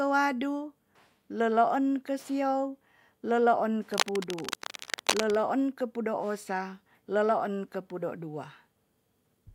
kewadu, leloon ke sio, leloon kepudu. leloon kepudu osa, leloon kepudo dua.